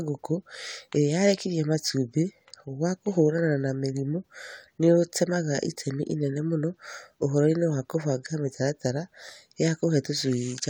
ngũkũ ĩrĩa yarekirie matumbĩ wa kũhũrana na mĩrimũ nĩũtemaga itemi inene mũno ũhoro-inĩ wa kũbanga mĩtaratara ya kũhe tũcui